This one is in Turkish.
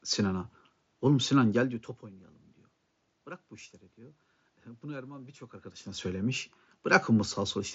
Sinan'a oğlum Sinan gel diyor top oynayalım diyor. Bırak bu işleri diyor. Bunu Erman birçok arkadaşına söylemiş. Bırakın bu sağ sol işlerin